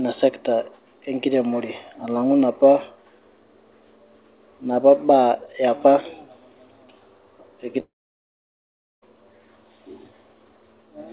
sector enkiremore alang'u naapa baa eapa ekitambo